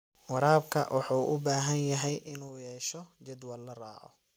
Waraabka wuxuu u baahan yahay inuu yeesho jadwal la raaco.